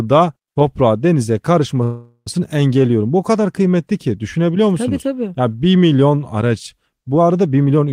da toprağa denize karışmasını engelliyorum. Bu kadar kıymetli ki düşünebiliyor musunuz? Tabii tabii. Ya 1 milyon araç bu arada 1 milyon